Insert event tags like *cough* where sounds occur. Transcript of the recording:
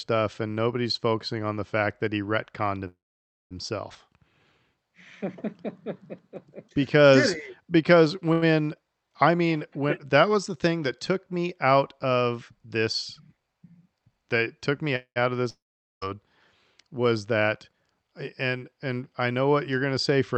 stuff and nobody's focusing on the fact that he retconned himself. *laughs* because because when I mean when that was the thing that took me out of this that took me out of this was that and and I know what you're going to say,